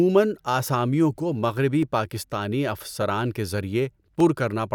عموماََ، آسامیوں کو مغربی پاکستانی افسران کے ذریعے پر کرنا